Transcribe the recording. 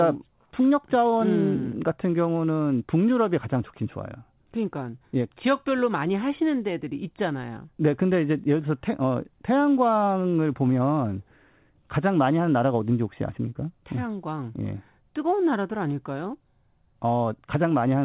그러니까 풍력 자원 음. 같은 경우는 북유럽이 가장 좋긴 좋아요. 그러니까 예. 지역별로 많이 하시는 데들이 있잖아요. 네, 근데 이제 예를 들어서 태, 어, 태양광을 보면 가장 많이 하는 나라가 어딘지 혹시 아십니까? 태양광. 예. 뜨거운 나라들 아닐까요? 어, 가장 많이 하는